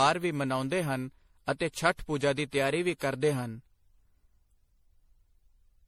ਵੀ ਮਨਾਉਂਦੇ ਹਨ ਅਤੇ ਛਠ ਪੂਜਾ ਦੀ ਤਿਆਰੀ ਵੀ ਕਰਦੇ ਹਨ।